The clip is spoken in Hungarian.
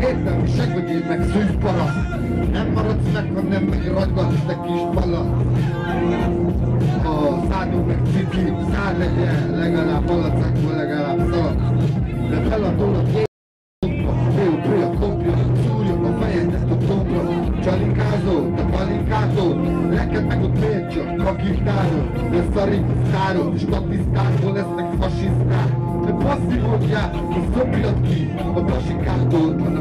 érzelmi segvegyél meg szűz paraszt Nem maradsz meg, ha nem megy ragadsz, te kis balaszt A szádó meg ciki, szád legyen Legalább palacákban, legalább szalad De fel a tollat, dobba Fél, a kopja, szúrja a fejedet a tombra de a agitálod Lesz a ritkálod, statisztákból lesznek fasiszták De passzívodját, az dobjad ki A pasikától, a